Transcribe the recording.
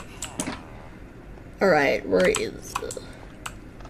Alright, where is the...